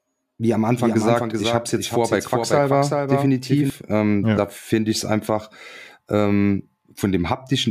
Wie am Anfang gesagt, ich habe es jetzt vor bei Quacksalber, definitiv. Ähm, ja. Da finde ich es einfach ähm, von dem haptischen